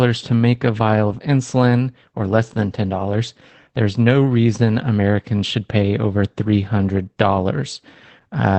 to make a vial of insulin or less than $10, there's no reason Americans should pay over $300. Um,